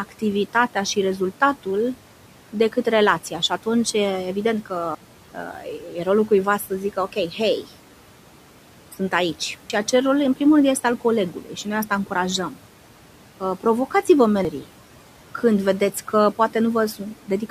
activitatea și rezultatul decât relația. Și atunci e evident că uh, e rolul cuiva să zică, ok, hei, sunt aici. Și acel rol, în primul rând, este al colegului și noi asta încurajăm. Provocați-vă managerii când vedeți că poate nu vă dedică